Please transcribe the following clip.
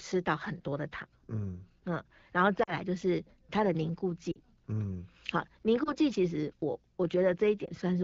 吃到很多的糖，嗯嗯，然后再来就是它的凝固剂，嗯，好，凝固剂其实我我觉得这一点算是